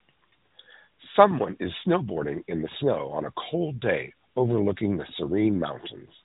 Someone is snowboarding in the snow on a cold day overlooking the serene mountains